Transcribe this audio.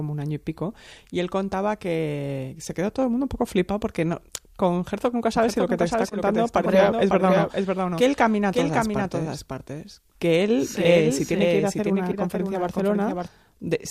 como un año y pico. Y él contaba que se quedó todo el mundo un poco flipado porque no, con Herzog nunca sabes si lo que te está contando parece, es verdad o no. Que él camina a todas partes. Que él, eh, si tiene que ir a hacer una conferencia a Barcelona,